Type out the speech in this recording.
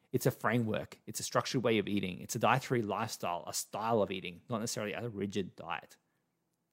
It's a framework, it's a structured way of eating, it's a dietary lifestyle, a style of eating, not necessarily a rigid diet.